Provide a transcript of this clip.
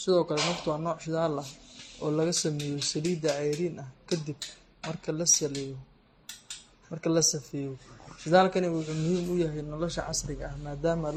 oo laga sameeyo saliidda cayriin ah kadib marka la safeeyo. Shidaalkani wuxuu muhiim u yahay nolosha casriga ah maadaama